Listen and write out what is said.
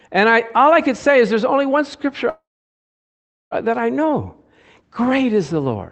And I, all I could say is, there's only one scripture that I know Great is the Lord,